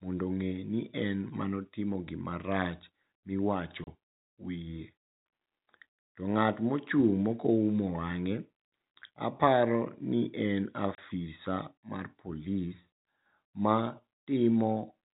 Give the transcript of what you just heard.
mondo ong'eni en manotimo gimarach miwacho e wie. To ng'at mochung' mokoumo wang'e aparo ni en afisa mar polis matimo